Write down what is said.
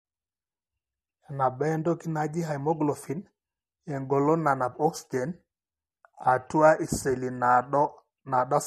Enabaa entoki naaji haemoglobin(engolon nanap oxygen) atua iseli nadoo